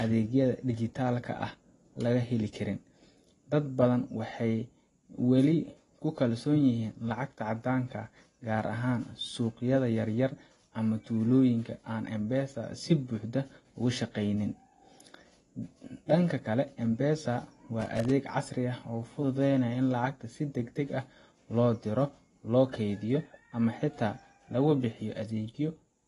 adeegyada digital ka ah laga heli karin. Dad badan waxay wali ku kalsoon yihiin lacagta caddaanka ah, gaar ahaan suuqyada yaryar ama tuulooyinka aan M-Pesa si buuxda uga shaqeyn. Dhanka kale, M-Pesa waa adeeg casri ah oo fududeeyay in lacag si degdeg ah loo diro, loo kaydiyo, ama xitaa lagu bixiyo adeegyo